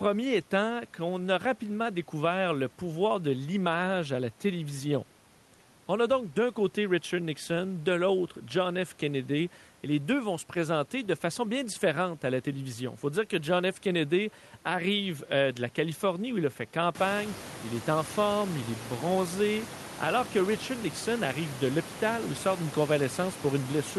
premier étant qu'on a rapidement découvert le pouvoir de l'image à la télévision. On a donc d'un côté Richard Nixon, de l'autre John F. Kennedy. Et les deux vont se présenter de façon bien différente à la télévision. Faut dire que John F. Kennedy arrive euh, de la Californie où il a fait campagne. Il est en forme, il est bronzé. Alors que Richard Nixon arrive de l'hôpital où il sort d'une convalescence pour une blessure